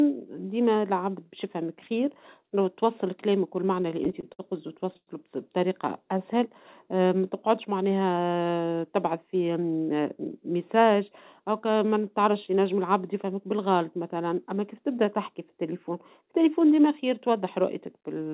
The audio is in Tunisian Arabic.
ديما العبد باش يفهمك خير ، لو توصل كلامك والمعنى لي أنت تقصدوا توصلو بطريقة أسهل ، متقعدش معناها تبعث في في ميساج أما متعرفش ينجم العبد يفهمك بالغالط مثلا ، أما كيف تبدى تحكي في التيليفون ، التيليفون ديما خير توضح رؤيتك